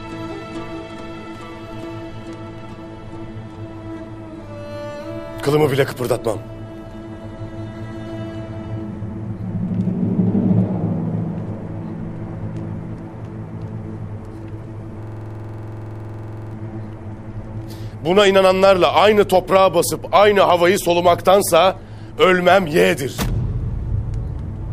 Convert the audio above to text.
Kılımı bile kıpırdatmam. Buna inananlarla aynı toprağa basıp aynı havayı solumaktansa ölmem yeğdir.